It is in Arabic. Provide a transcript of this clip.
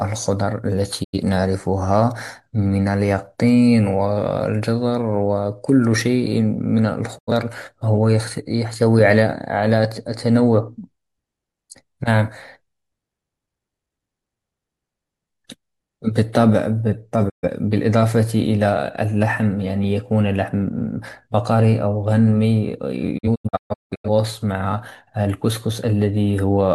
الخضر التي نعرفها من اليقطين والجزر وكل شيء من الخضر هو يخت- يحتوي على على ت- تنوع نعم بالطبع بالطبع بالإضافة إلى اللحم يعني يكون اللحم بقري أو غنمي يوضع في الوصف مع الكسكس الذي هو